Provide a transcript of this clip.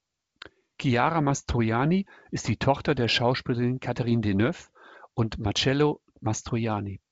Chiara Mastroianni ist die Tochter der Schauspieler Catherine Deneuve und Marcello Mastroianni.